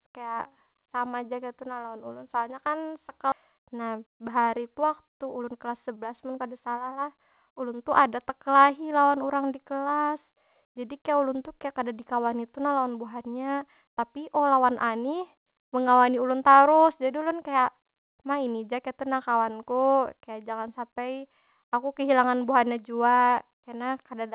kaya sama ja kaytu na lawan ulun. Soalnya kan sekelas Nah, bahari tu waktu ulun kelas sebelas mun kada salah lah, ulun tu ada tekelahi lawan urang di kelas. jadi kaya ulun tu kaya kada dikawani tu nah lawan buhannya. Tapi o lawan a nih, mengawani ulun tarus. Jadi ulun kaya, ma ini ja kaytu nah kawan ku. Kaya, jangan sampai aku kehilangan buhannya jua. Kena kadeda